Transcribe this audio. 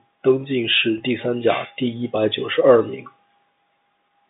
，登进士第三甲第一百九十二名。